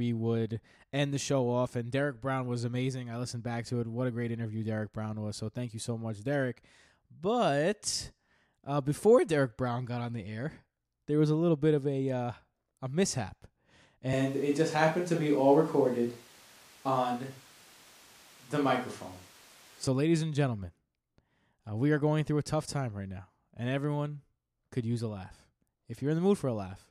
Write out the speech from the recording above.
we would end the show off. And Derek Brown was amazing. I listened back to it. What a great interview Derek Brown was. So thank you so much, Derek. But uh, before Derek Brown got on the air, there was a little bit of a uh, a mishap, and it just happened to be all recorded on the microphone. So, ladies and gentlemen, uh, we are going through a tough time right now, and everyone could use a laugh. If you're in the mood for a laugh,